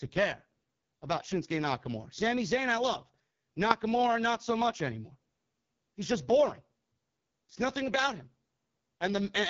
to care about Shinsuke Nakamura. Sami Zayn, I love. Nakamura, not so much anymore. He's just boring. It's nothing about him. And the and